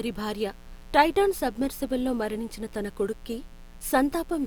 భార్య Titan submersible లో మరణించిన తన కొడుక్కి సంతాపం